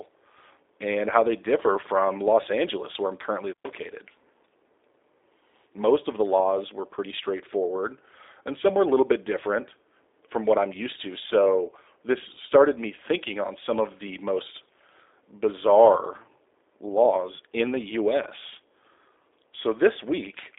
and how they differ from Los Angeles, where I'm currently located. Most of the laws were pretty straightforward, and some were a little bit different from what I'm used to. So this started me thinking on some of the most bizarre laws in the US. So this week